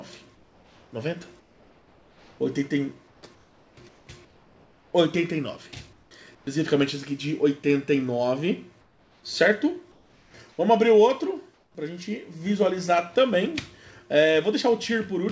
90? 80, 89. Especificamente esse aqui de 89, certo? Vamos abrir o outro para a gente visualizar também. É, vou deixar o Tier por